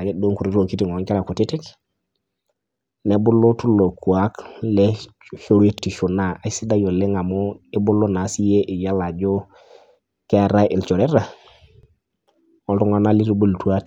duake nkuti tokiting onkera kutitik, nebulu tilo kuak leshoretisho naa sidai oleng amu ibulu naa siiyie iyiolo ajo keetae ilchoreta oltunganak litubulutua